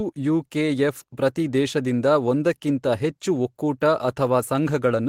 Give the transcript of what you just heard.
WUKF ಪ್ರತಿ ದೇಶದಿಂದ ಒಂದಕ್ಕಿಂತ ಹೆಚ್ಚು ಒಕ್ಕೂಟ ಅಥವಾ ಸಂಘಗಳನ್ನು